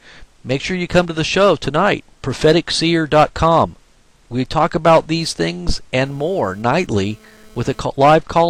Make sure you come to the show tonight, propheticseer.com. We talk about these things and more nightly with a live call-in